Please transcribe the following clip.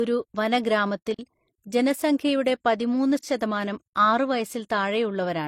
വനഗ്രാമത്തിൽ, ജനസംഖ്യയുടെ പതിമൂന്ന്‌ ശതമാനം ആറു വയസ്സിൽ താഴെയുള്ളവരാണ്.